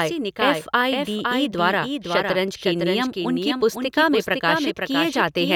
निकाय, F I D E द्वारा शतरंज के नियम उनकी पुस्तिका में प्रकाशित किए